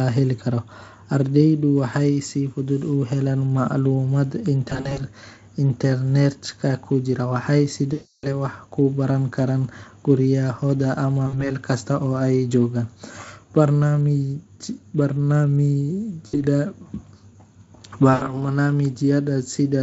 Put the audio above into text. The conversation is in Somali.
oo ay leedahay faa’iidooyin badan oo ku saabsan waxbarashada, haddana waxay sidoo keeni kartaa caqabado iyo dhibaatooyin haddii aan si habboon loo ka mid ah digniinaha ugu waa weyn ee laga helo teknoolojiyada waa in ay fududeyso mashquul iyo kala jeesasho ardayda ka fogeysa diiradda iyo barashada tooska ah. Adeegsiga joogtada ah ee aaladaha sida taleefannada casriga ah, tablet-yada, ama kombiyuutarada iyadoo aan lahayn xakameyn, wuxuu yareyn karaa feejignaanta iyo hal-abuurka ardayga, taas oo hoos